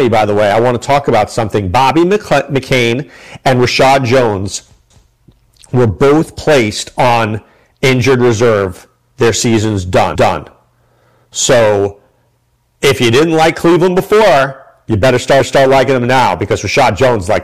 by the way, I want to talk about something. Bobby McCain and Reshad Jones were both placed on injured reserve. Their season's done. So if you didn't like Cleveland before, you better start liking them now because Reshad Jones is like